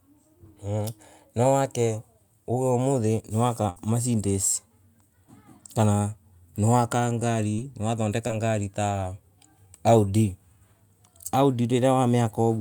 No ati uge umuthii mwaka mercedes. kana mwaka ngari niwathondeka ngari ta audi. Audi mwa miaka